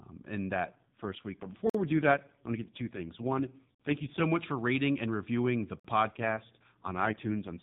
um, in that first week. But before we do that, I want to get to two things. One, thank you so much for rating and reviewing the podcast on iTunes, on Stitcher,